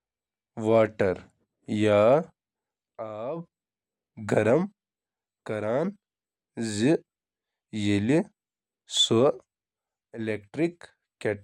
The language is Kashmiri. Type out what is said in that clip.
برقی توانٲئی چِھ کوئل کہِ ذریعہِ سفر کران، گرمی منز تبدیل گژھان تہٕ اتھ اندر چُھ سرد آب